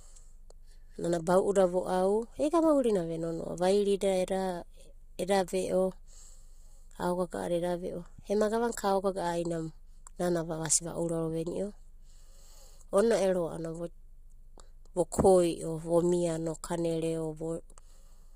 Nana bau'uda vo'au ega maurina ve nonoa. Vairida eda eda ve'o, aogaga'ada eda ve'o. Ema gavanka aogaga'a ainava, nana vavasi va ouraro venio, onina ero a'ana vokoio vomia no kano reo eka vo.